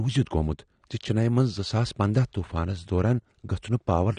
روزِتھ گومت ز چننے منٛز زٕساس پندہَ طوفانس دوران گژھٕ نہٕ پاور